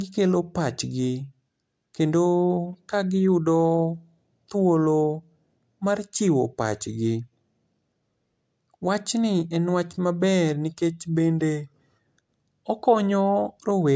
gikelo pachgi, kendo ka giyudo thuolo mar chiwo pachgi. Wachni en each maber, to bende okonyo